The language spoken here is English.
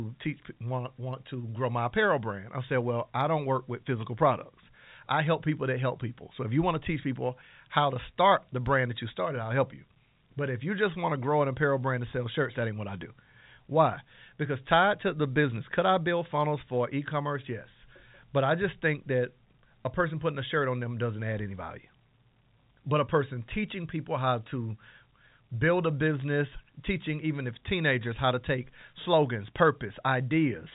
teach want want to grow my apparel brand." I said, "Well, I don't work with physical products. I help people that help people. So if you want to teach people how to start the brand that you started, I'll help you." But if you just want to grow an apparel brand to sell shirts, that ain't what I do. Why? Because tied to the business, could I build funnels for e commerce? Yes. But I just think that a person putting a shirt on them doesn't add any value. But a person teaching people how to build a business, teaching even if teenagers how to take slogans, purpose, ideas,